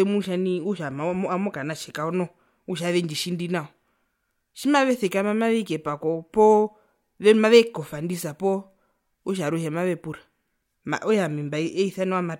avemunu kutja nai ami owami okanatje kao noho okutja aavendjitjindi nao tjimavesekama maveii kepako poo ve ve maveii kofandisa poo okutja aruhe mavepura okutja ami eisanewa